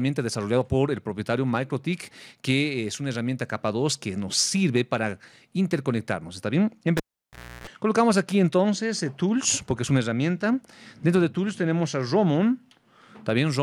herramienta desarrollada por el propietario MicroTik, que es una herramienta capa 2 que nos sirve para interconectarnos, ¿está bien? Colocamos aquí entonces eh, Tools, porque es una herramienta. Dentro de Tools tenemos a Romon, ¿está bien?